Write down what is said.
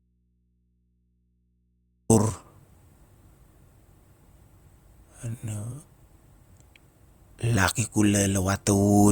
nur madina lak ikula la wata wut